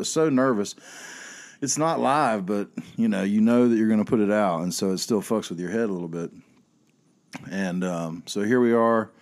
so nervous. It's not live, but you know, you know that you're going to put it out, and so it still fucks with your head a little bit. And um, so here we are,